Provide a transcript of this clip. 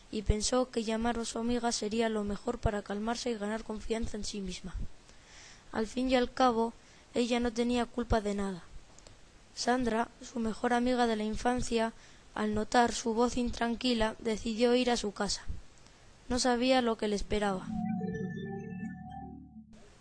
y pensó que llamar a su amiga sería lo mejor para calmarse y ganar confianza en sí misma. Al fin y al cabo, ella no tenía culpa de nada. Sandra, su mejor amiga de la infancia, al notar su voz intranquila, decidió ir a su casa. No sabía lo que le esperaba.